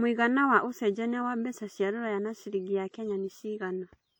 mũigana wa ũcejanĩa wa mbeca cia rũraya na ciringi ya Kenya nĩ cĩgana